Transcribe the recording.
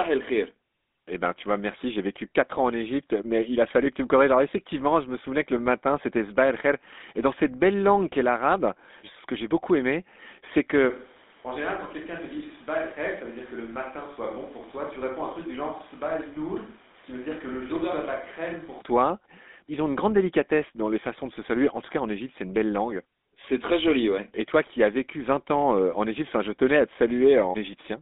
el khair. Eh ben, tu vois, merci. J'ai vécu 4 ans en Égypte, mais il a fallu que tu me corriges. Alors, effectivement, je me souvenais que le matin, c'était Sbah el Et dans cette belle langue qu'est l'arabe, ce que j'ai beaucoup aimé, c'est que en général, quand quelqu'un te dit el Khair, ça veut dire que le matin soit bon pour toi, tu réponds un truc du genre el Nour, ce qui veut dire que le jour soit de la crème pour toi. Ils ont une grande délicatesse dans les façons de se saluer. En tout cas, en Égypte, c'est une belle langue. C'est très joli, ouais. Et toi qui as vécu 20 ans euh, en Égypte, enfin, je tenais à te saluer en égyptien.